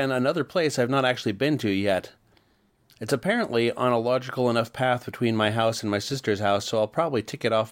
another place I've not actually been to yet. It's apparently on a logical enough path between my house and my sister's house, so I'll probably tick it off